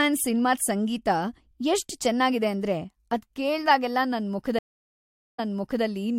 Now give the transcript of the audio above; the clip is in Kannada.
ಮ್ಯಾನ್ ಸಿನ್ಮಾದ್ ಸಂಗೀತ ಎಷ್ಟ್ ಚೆನ್ನಾಗಿದೆ ಅಂದ್ರೆ ಅದ್‌ ಕೇಳ್ದಾಗೆಲ್ಲ ನನ್‌ ಮುಖದಲ್ಲಿ